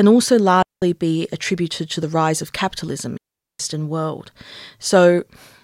also largely be attributed to the rise of capitalism Western world. So,